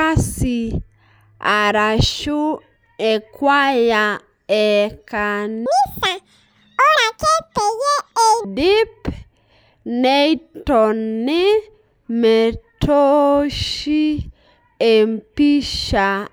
arashu kwaya ekanisa ,ore ake peyie eidip netoni metoshi empisha